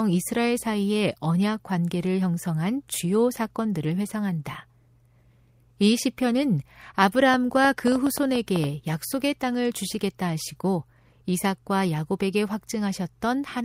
이스라엘 사이의 언약 관계를 형성한 주요 사건들을 회상한다. 이 시편은 아브라함과 그 후손에게 약속의 땅을 주시겠다 하시고 이삭과 야곱에게 확증하셨던